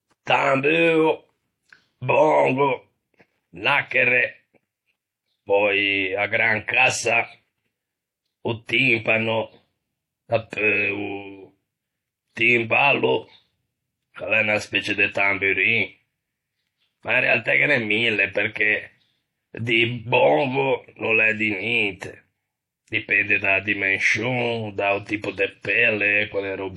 Tambuo, bongo, nacchere, pöi a grancassa, o timpano, dapeu oo.... timballo, che a l'é unna specie de tamburin, ma in realtæ ghe n'é mille, perché dî "bongo" no l'é dî ninte, dipende da-a dimenscion, da-o tipo de pelle, e quelle röbe